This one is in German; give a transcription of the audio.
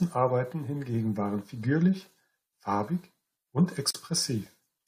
Arbeiten hingegen waren figürlich, farbig und expressiv.